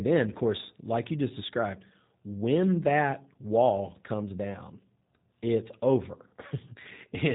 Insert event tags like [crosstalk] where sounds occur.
then, of course, like you just described, when that wall comes down, it's over. [laughs]